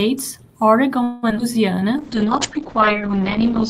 states, Oregon and Louisiana, do not require unanimous